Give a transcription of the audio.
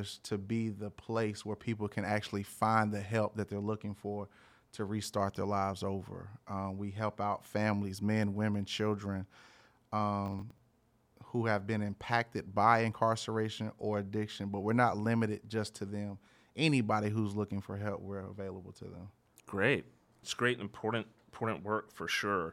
to be the place where people can actually find the help that they're looking for to restart their lives over. Um, we help out families, men, women, children, um, who have been impacted by incarceration or addiction, but we're not limited just to them anybody who's looking for help, we're available to them. Great. It's great, important important work for sure.